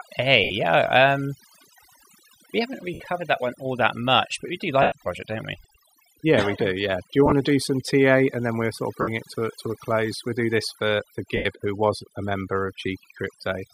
A, yeah. Um, we haven't really covered that one all that much, but we do like the project, don't we? Yeah, we do. Yeah. Do you want to do some TA and then we'll sort of bring it to a, to a close? We'll do this for for Gib, who was a member of Cheeky Crypto,